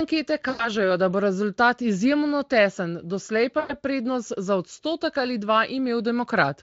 ankete kažejo, da bo rezultat izjemno tesen, doslej je prednost za odstotek ali dva imel demokrat.